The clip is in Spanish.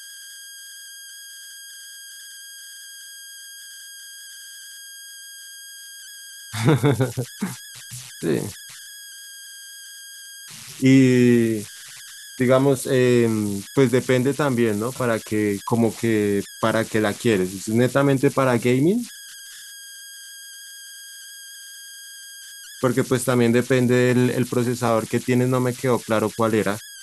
Sí. Y digamos, eh, pues depende también, ¿no? Para que, como que, para que la quieres. Si es netamente para gaming, porque pues también depende del el procesador que tienes, no me quedó claro cuál era.